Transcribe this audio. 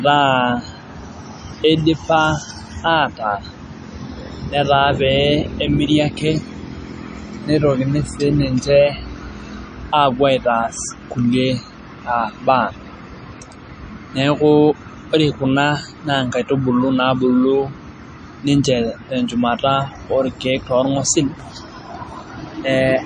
metaa idipa ataa netaa pemiri ake peitokini sininye apuo aitaas mbaa neakubore kuna na nkaitubulu nabulu ninche tenchumata orkiek tongwesi